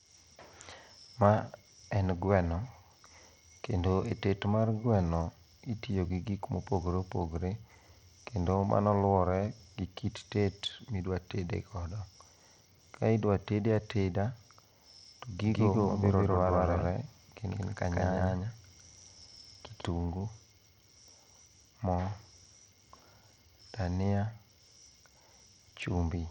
Ma en gweno, kendo e tet mar gweno itiyo gi gik mopopgore opopgore kendo mano luwore gi kit tet midwatede kodo. Ka idwa tede ateda, to gigo mabiro dwarore gin kaka nyanya, kitungu, mo, dania, chumbi